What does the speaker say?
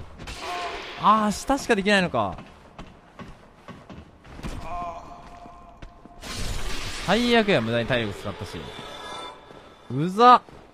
ああ下しかできないのか最悪や無駄に体力使ったしうざ